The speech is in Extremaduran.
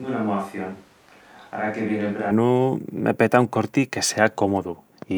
una muación... ara que vien el branu, me peta un corti que sea cómodu